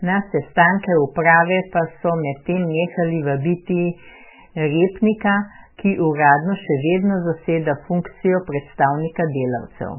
Na sestanke uprave pa so medtem nehali vabiti Repnika, ki uradno še vedno zaseda funkcijo predstavnika delavcev.